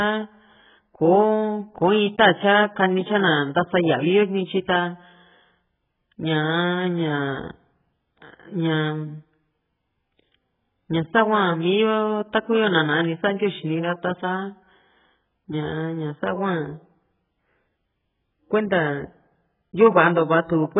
kò´o kò´o in ta tya kanitya na ntasa yaviyo ni tyi ta ñaa ña ña ñasahua mii yo taku yo ná´a ni saa ntioxi nira ta´sa ñaa ña sa hua kuenta ko vantua vaatu koyo